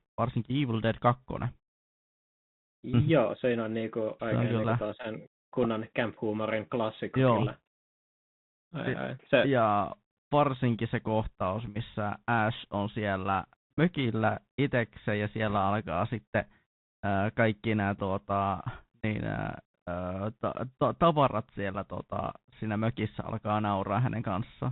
varsinkin Evil Dead 2. Mm-hmm. Joo, niinku se on niinku oikein se on kyllä. Niinku sen kunnan camp-huumorin klassikko Joo. kyllä. Ai, ai. Se... Ja varsinkin se kohtaus, missä Ash on siellä mökillä itekseen ja siellä alkaa sitten äh, kaikki nämä tuota, niin, äh, ta- ta- tavarat siellä tuota, siinä mökissä alkaa nauraa hänen kanssaan.